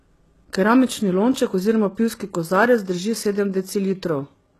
Keramični lonček oziroma pivski kozarec drži sedem decilitrov.